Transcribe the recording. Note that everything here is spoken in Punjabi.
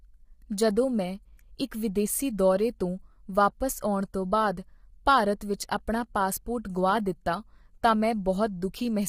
ਜਦੋਂ ਮੈਂ ਇੱਕ ਵਿਦੇਸੀ ਦੌਰੇ ਤੋਂ ਵਾਪਸ ਆਉਣ ਤੋਂ ਬਾਅਦ ਭਾਰਤ ਵਿੱਚ ਆਪਣਾ ਪਾਸਪੋਰਟ ਗੁਆ ਦਿੱਤਾ ਤਾਂ ਮੈਂ ਬਹੁਤ ਦੁਖੀ